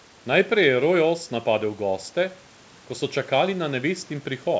Najprej je roj os napadel goste, ko so čakali na nevestin prihod.